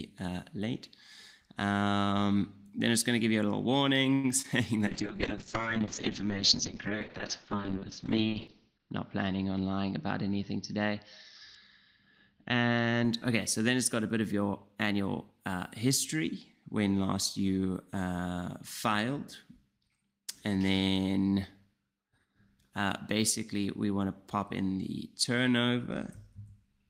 uh, late. Um, then it's going to give you a little warning saying that you'll get a fine if the information is incorrect. That's fine with me. Not planning on lying about anything today. And okay, so then it's got a bit of your annual uh, history when last you uh, failed. And then uh, basically, we want to pop in the turnover.